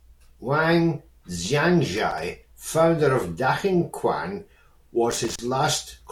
Wang Xiangzhai, founder of dachengquan was his last